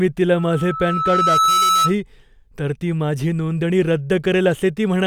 मी तिला माझे PAN card दाखवले नाही तर ती माझी नोंदणी रद्द करेल असे ती